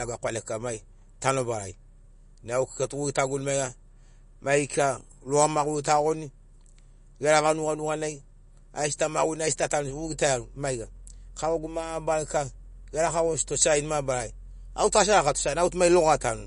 tanaveragakwne kika mai tanobarai nai au kika goi gitaguni maiga rogoamaguritagoni gera vanuga nuganai aigesina ta magurini aigesi tatanuni gugitaiani maiga karogu mabarari kika gerkagosito saini mabarari au tu asi arakato saini au mai rogo atanuni